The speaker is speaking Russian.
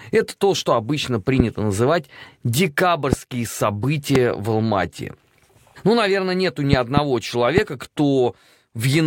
Это то, что обычно принято называть декабрьские события в Алмате – ну, наверное, нету ни одного человека, кто в